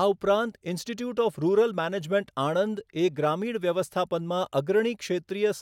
આ ઉપરાંત Institute of Rural Management Anand એ ગ્રામીણ વ્યવસ્થાપનમાં અગ્રણી ક્ષેત્રિય